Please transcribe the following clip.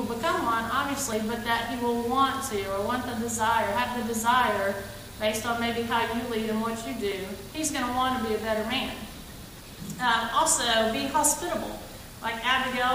become one, obviously, but that he will want to or want the desire, have the desire based on maybe how you lead and what you do. He's going to want to be a better man. Uh, also, be hospitable. Like Abigail,